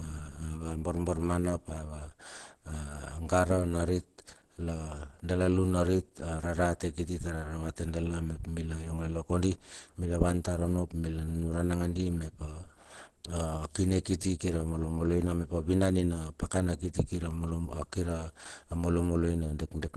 a ava barbarmana ap ava a a gara narit la, dala lun narit a rarate kiti tararavate dala mep mila yonglala kondi mila van tar onno ap mila nunuran nagandi, mep a a kine kiti kir a malolo ina, mep a winanina pakana kiti kir a malolo a dekdek